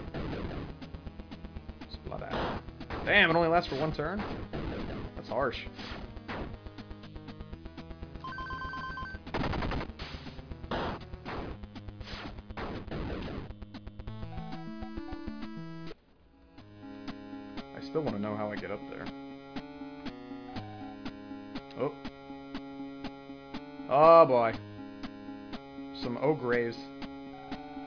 out. Damn, it only lasts for one turn? That's harsh. still want to know how I get up there. Oh. Oh, boy. Some ogres. graves.